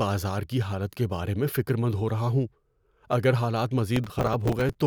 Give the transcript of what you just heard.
بازار کی حالت کے بارے میں فکر مند ہو رہا ہوں۔ اگر حالات مزید خراب ہو گئے تو